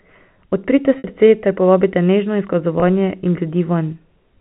Odprite srce ter povabite nežno izkazovanje in ljudi vanj.